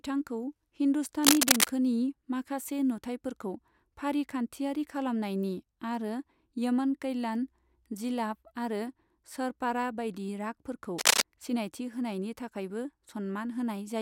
बिथांखौ हिन्दुस्तानी देंखोनि माखासे नुथायफोरखौ फारिखान्थियारि खालामनायनि, आरो यमन कल्याण, जिलाफ आरो सरपाड़ा बायदि रागफोरखौ सिनायथि होनायनि थाखायबो सन्मान होनाय